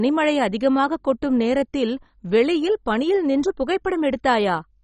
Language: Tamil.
பனிமழை அதிகமாக கொட்டும் நேரத்தில், வெளியில் பனியில் நின்று புகைப்படம் எடுத்தாயா...